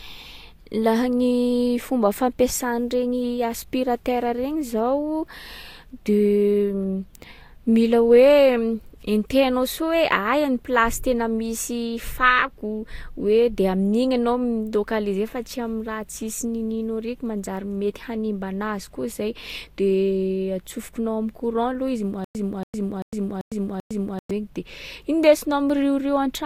Laha gny fomba fampesà an’regny aspiratera regny zao, de mila hoe entehanao soa hoe aia ny place tena misy fako, hoe- de amin’igny anao milocaliser fa tsy am’raha tsisy ninino ariky manjary mety hanimba anazy koa zay. De atsofokonao am'courant aloha izy m- eny de indesinao miriorio